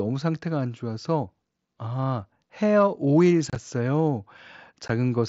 너무 상태가 안 좋아서 아 헤어 오일 샀어요. 작은 거